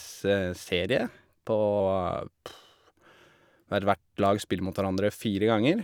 serie på hver Hvert lag spiller mot hverandre fire ganger.